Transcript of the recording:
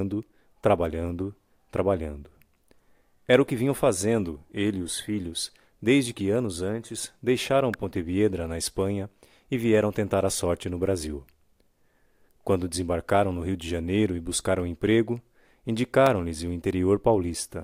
trabalhando, trabalhando. Era o que vinham fazendo, ele e os filhos, desde que anos antes deixaram Pontevedra, na Espanha, e vieram tentar a sorte no Brasil. Quando desembarcaram no Rio de Janeiro e buscaram emprego, indicaram-lhes o interior paulista.